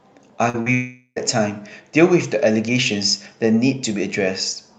I will that time deal with the allegations that need to be addressed